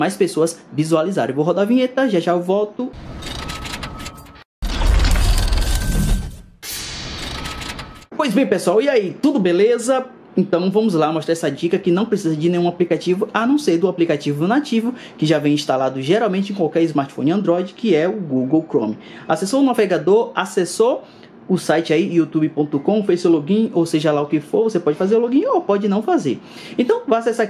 mais pessoas visualizarem. vou rodar a vinheta, já já eu volto. Pois bem, pessoal, e aí? Tudo beleza? Então vamos lá mostrar essa dica que não precisa de nenhum aplicativo a não ser do aplicativo nativo que já vem instalado geralmente em qualquer smartphone Android, que é o Google Chrome. Acessou o navegador, acessou o site aí youtube.com, fez seu login, ou seja lá o que for, você pode fazer o login ou pode não fazer. Então vai acessar